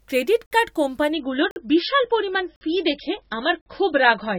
Credit card কোম্পানিগুলোর বিশাল পরিমাণ ফি দেখে আমার খুব রাগ হয়।